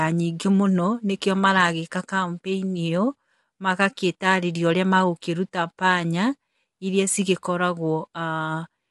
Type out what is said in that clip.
nyingĩ mũno nĩkĩo maragĩka campaign ĩyo, magagĩtaarĩria ũrĩa megũkĩruta panya irĩa cigĩkoragwo